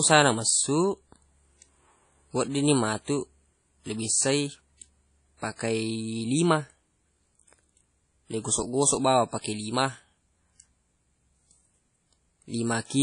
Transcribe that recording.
busana messu weddinni matu le bissai pakei lima le gosoq-gosoq bawang pake lima lima